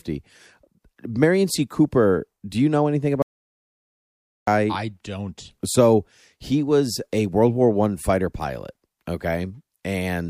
nifty. Merian C. Cooper. Do you know anything about guy I don't. So he was a World War One fighter pilot. Okay, and